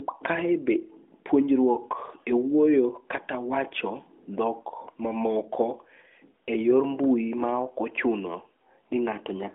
Kae be puonjruok e wuoyo kata wacho dhok mamoko e yor mbui maok ochuno ni ng'ato nyaka